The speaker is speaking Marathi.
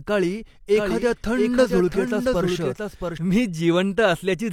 सकाळी एखाद्या थंड झुळकेचा स्पर्श, मी जिवंत असल्याची